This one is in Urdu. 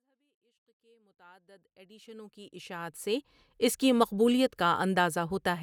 مذہبِ عشق کے متعدد ایڈیشنوں کی اشاعت سے اس کی مقبولیت کا اندازہ ہوتا